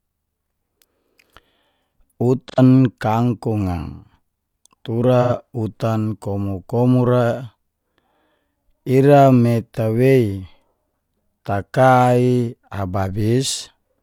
Utan kankung a tura utan komu komu ra ira me tawai, taka i ababis